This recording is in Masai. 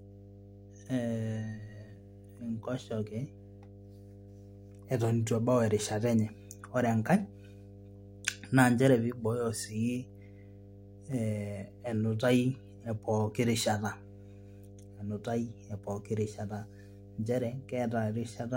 enkoshoke eton eitu ebau erishata enye Ore engae naa nchere piibooyo sii enutai epooki rishata nchere keeta erishata